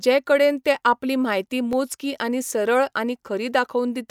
जे कडेन ते आपली म्हायती मोजकी आनी सरळ आनी खरी दाखोवन दिता.